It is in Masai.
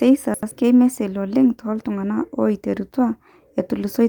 seizures keimisil oleng' tooltung'anak oiterutua etulusoitie